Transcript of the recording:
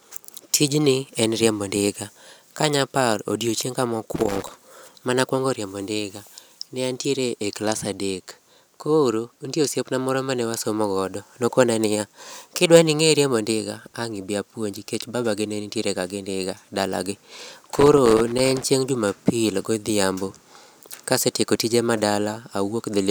Tijni en riembo ndiga, kanyalo paro odiechienga mokuongo, manakuongo riembo ndiga, ne antiere e klas adek. Koro ne nitie osiepna moro mane wasomo godo, ne okona niya, kidwa ni ing'e riembo ndiga to ang' ibi apuonji nikech baba gi ne nitiere ga gi ndiga dalagi. Koro ne en chieng# juma pil godhiambo. Kase tieko tije madala awuok dhi